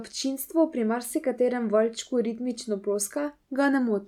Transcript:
občinstvo pri marsikaterem valčku ritmično ploska, ga ne moti.